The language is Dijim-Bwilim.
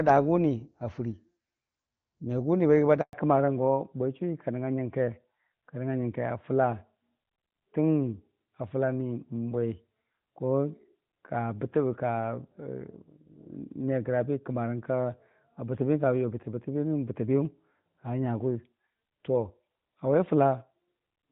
daa gʊni a fɨrii me gʊni ba yəgi adaa kəmaranggo bwe chʊwi ka nəngna nyəngke ka nəngnga nyəngke afəlatən a fəla ni n'bwei ka bə niya grabi kəmarang ka kəmarang ka bətəbiyəng yobi ta bətə biyʊ ka nyagʊwi to awau fʊla